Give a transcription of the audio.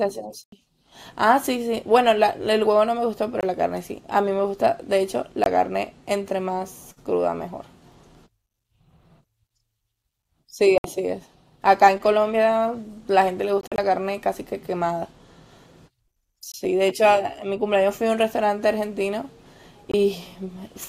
sí. Ah, sí, sí. Bueno, la- el huevo no me gustó, pero la carne sí. A mí me gusta, de hecho, la carne entre más cruda mejor. Sí, así es. Acá en Colombia la gente le gusta la carne casi que quemada. Sí, de hecho, a- en mi cumpleaños fui a un restaurante argentino y fui